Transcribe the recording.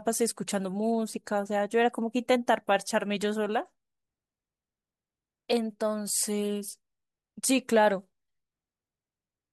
pasé escuchando música, o sea, yo era como que intentar parcharme yo sola. Entonces... Sí, claro.